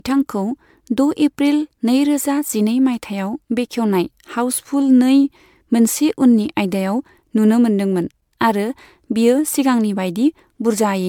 बिथांखौ द' एप्रिल नैरोजा जिनै माइथायाव बेखेवनाय हाउसफुल नै, मोनसे उननि आइदायाव नुनो मोनदोंमोन आरो बियो सिगांनि बाइदि बुरजायैनो